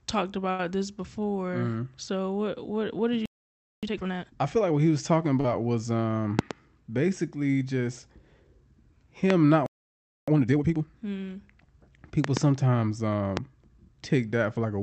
talked about this before. Mm-hmm. So what what what did you take from that? I feel like what he was talking about was um, basically just him not wanting to deal with people. Mm. People sometimes um, take that for like a